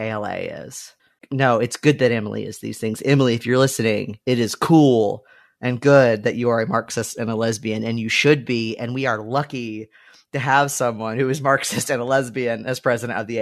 ALA is. No, it's good that Emily is these things. Emily, if you're listening, it is cool and good that you are a Marxist and a lesbian, and you should be. And we are lucky to have someone who is Marxist and a lesbian as president of the